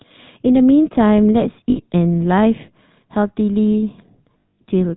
in the meantime let's eat and live healthily till